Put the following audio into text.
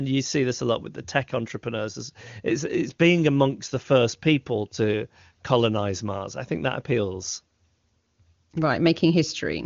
and you see this a lot with the tech entrepreneurs. It's it's being amongst the first people to colonize Mars. I think that appeals. Right, making history.